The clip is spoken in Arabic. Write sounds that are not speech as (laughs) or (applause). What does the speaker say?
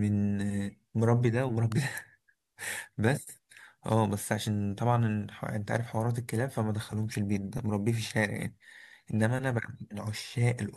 من مربي ده ومربي ده (laughs) بس اه بس عشان طبعا الح- انت عارف حوارات الكلاب فما دخلهمش البيت ده مربيه في الشارع يعني انما انا بقى من عشاق